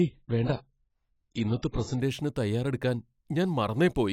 വേണ്ട! ഇന്നത്തെ പ്രസന്റേഷന് തയ്യാറെടുക്കാൻ ഞാൻ മറന്നേ പോയി